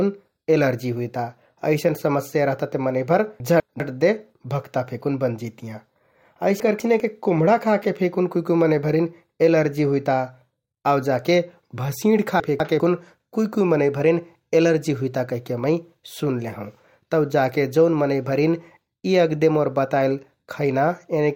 एलर्जि हुइता । अइसन समस्या रहता ते मनैंभर झट्दे भक्ता फेकुन बनजितियाँ । अइसने करके कुम्हडा खाके फेकुन कुइ कुइ मनैंभरिन एलर्जि हुइता । आउ जाके भँसिंड खाके फेकुन कुइ कुइ मनैंभरिन एलर्जि हुइता कहिके मै सुन्ले हौं । तौ जाके जौन मनैंभरिन यि अग्दे मोर बताइल खैना एनिकि